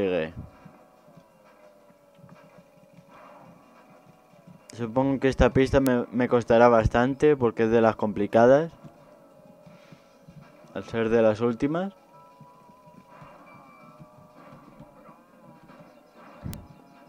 sigue. Supongo que esta pista me, costará bastante porque es de las complicadas. Al ser de las últimas.